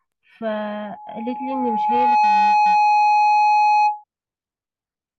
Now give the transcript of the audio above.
فقالت لي ان مش هي اللي كلمتني